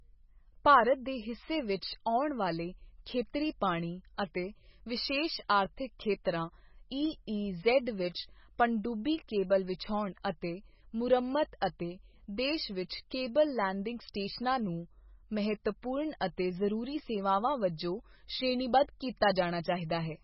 ਭਾਰਤ ਦੇ ਹਿੱਸੇ ਵਿੱਚ ਆਉਣ ਵਾਲੇ ਖੇਤਰੀ ਪਾਣੀ ਅਤੇ ਵਿਸ਼ੇਸ਼ ਆਰਥਿਕ ਖੇਤਰਾਂ ਈਈਜੇਡ ਵਿੱਚ ਪਣਡੂੱਬੀ ਕੇਬਲ ਵਿਛਾਉਣ ਅਤੇ ਮੁਰੰਮਤ ਅਤੇ ਦੇਸ਼ ਵਿੱਚ ਕੇਬਲ ਲੈਂਡਿੰਗ ਸਟੇਸ਼ਨਾਂ ਨੂੰ ਮਹੱਤਵਪੂਰਣ ਅਤੇ ਜ਼ਰੂਰੀ ਸੇਵਾਵਾਂ ਵਜੋਂ ਸ਼੍ਰੇਣੀਬੱਧ ਕੀਤਾ ਜਾਣਾ ਚਾਹੀਦਾ ਹੈ।